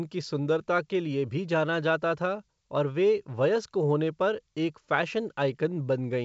उनकी सुंदरता के लिए भी जाना जाता था और वे वयस्क होने पर एक फ़ैशन आइकन बन गईं।